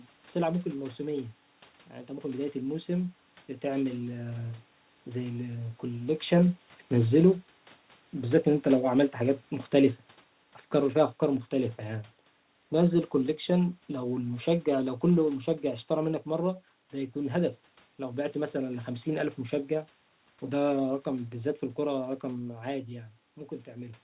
سلعة ممكن موسمية يعني انت ممكن بداية الموسم تعمل آه، زي الكوليكشن تنزله بالذات ان انت لو عملت حاجات مختلفة افكار فيها افكار مختلفة يعني تنزل كوليكشن لو المشجع لو كل مشجع اشترى منك مرة ده يكون هدف لو بعت مثلا لخمسين ألف مشجع وده رقم بالذات في الكرة رقم عادي يعني ممكن تعمله